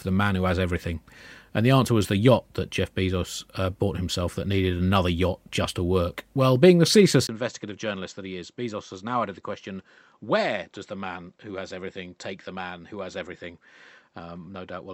for the man who has everything? And the answer was the yacht that Jeff Bezos uh, bought himself that needed another yacht just to work. Well, being the ceaseless investigative journalist that he is, Bezos has now added the question where does the man who has everything take the man who has everything? Um, no doubt we'll